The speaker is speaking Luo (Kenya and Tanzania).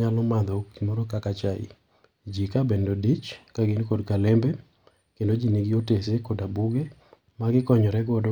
ginyalo madho gimoro kaka chai. Ji ka bende odich, ka gin kod kalembe, kendo ji nigi otese koda buge, magikonyoregodo